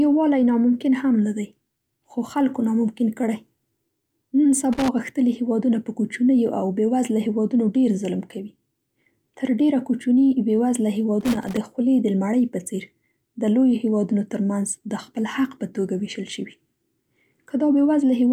یووالی نا ممکن هم نه دی خو خلکو ناممکن کړی. نن سبا غښتلي هېوادونه په کوچنیو او بې وزله هېوادو ډېر ظلم کوي. تر ډېره کوچني بې وزله هېوادونه د خولې د لمړۍ په څېر د لویو هېوادونو تر منځ د خپل حق په توګه وېشل شوي. که دا بې وزله